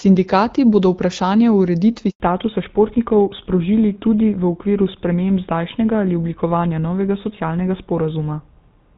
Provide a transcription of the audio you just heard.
Sindikati bodo vprašanje o ureditvi statusa športnikov sprožili tudi v okviru sprememb zdajšnjega ali oblikovanja novega socialnega sporazuma.